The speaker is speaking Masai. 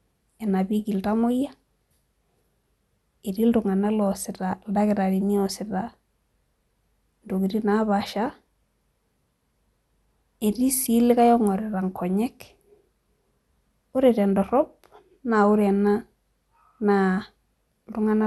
enapieko iltamoyia. Etii iltunganak loosita. ildakitarini oosita ntokitin napaasha. etii sii likae oingorita nkonyek. ore tedorop naa ore ena naa iltunganak